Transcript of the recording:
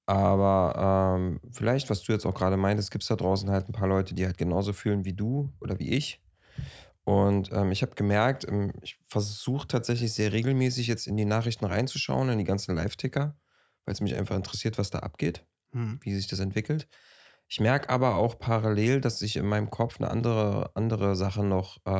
Aber ähm, vielleicht, was du jetzt auch gerade meintest, gibt es da draußen halt ein paar Leute, die halt genauso fühlen wie du oder wie ich. Und ähm, ich habe gemerkt, ähm, ich versuche tatsächlich sehr regelmäßig jetzt in die Nachrichten reinzuschauen, in die ganzen Live-Ticker, weil es mich einfach interessiert, was da abgeht, hm. wie sich das entwickelt. Ich merke aber auch parallel, dass sich in meinem Kopf eine andere, andere Sache noch